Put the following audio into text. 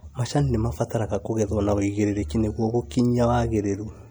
Macani nĩmabataraga kũgethwo na ũigĩrĩrĩki nĩguo gũkinyia wagĩrĩru